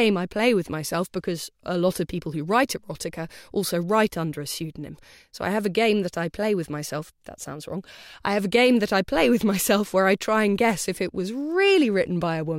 I play with myself because a lot of people who write erotica also write under a pseudonym. So I have a game that I play with myself. That sounds wrong. I have a game that I play with myself where I try and guess if it was really written by a